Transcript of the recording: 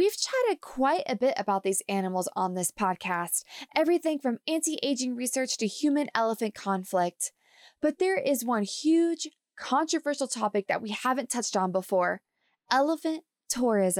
We've chatted quite a bit about these animals on this podcast, everything from anti aging research to human elephant conflict. But there is one huge, controversial topic that we haven't touched on before elephant tourism.